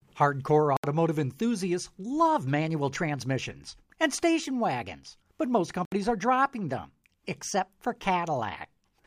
Hardcore automotive enthusiasts love manual transmissions and station wagons, but most companies are dropping them, except for Cadillac.